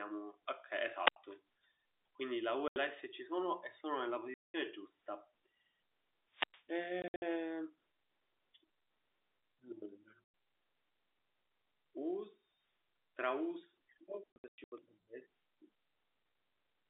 vediamo. Ok, esatto. Quindi la U la S ci sono e sono nella posizione giusta. Eh, allora, us, tra us, cosa ci potrebbe essere?